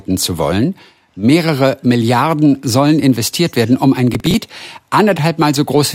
zu wollen. Mehrere Milliarden sollen investiert werden, um ein Gebiet anderthalbmal so groß